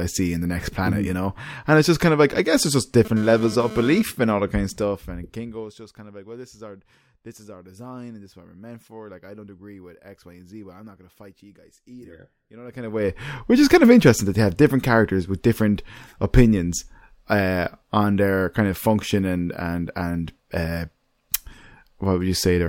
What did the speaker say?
I see you in the next planet, mm. you know. And it's just kind of like, I guess it's just different levels of belief and all that kind of stuff. And is just kind of like, "Well, this is our this is our design, and this is what we're meant for." Like, I don't agree with X, Y, and Z, but I'm not gonna fight you guys either, yeah. you know, that kind of way. Which is kind of interesting that they have different characters with different opinions uh, on their kind of function and and and. Uh, what would you say their